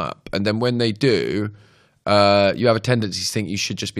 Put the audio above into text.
up, and then when they do, uh, you have a tendency to think you should just be